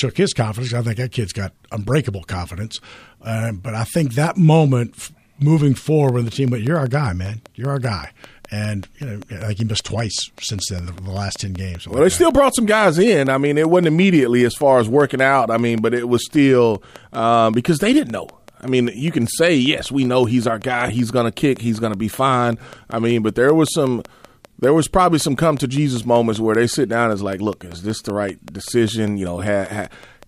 shook his confidence. I think that kid's got unbreakable confidence. Um, but I think that moment moving forward when the team went, you're our guy, man. You're our guy. And you know, like he missed twice since then, the, the last ten games. Well, they still brought some guys in. I mean, it wasn't immediately as far as working out. I mean, but it was still um, because they didn't know. I mean, you can say yes, we know he's our guy. He's gonna kick. He's gonna be fine. I mean, but there was some, there was probably some come to Jesus moments where they sit down and is like, look, is this the right decision? You know, because ha-